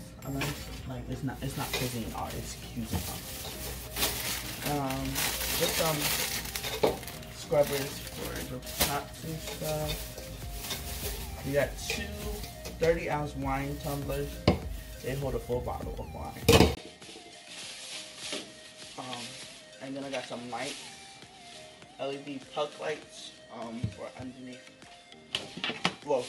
I mean, like it's not it's not Cuisine Art, it's Cuisine Art. Um, just some scrubbers for the pots and stuff. We got two 30 ounce wine tumblers. They hold a full bottle of wine. Um, and then I got some lights, LED puck lights um, for underneath, well,